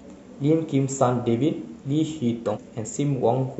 Lim Kim San David Leo Hee Tong and Sim Wong